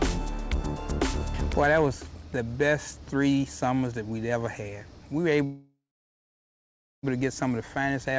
Boy, that was the best three summers that we'd ever had. We were able to get some of the finest